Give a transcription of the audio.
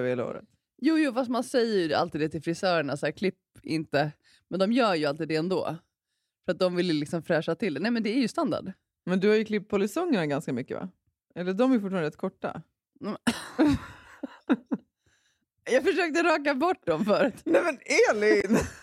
över hela håret. Jo, jo, fast man säger ju alltid det till frisörerna, så här, klipp inte. Men de gör ju alltid det ändå. För att de vill ju liksom fräscha till det. Nej, men det är ju standard. Men du har ju klippt polisongerna ganska mycket va? Eller de är fortfarande rätt korta? Mm. jag försökte raka bort dem förut. Nej men Elin!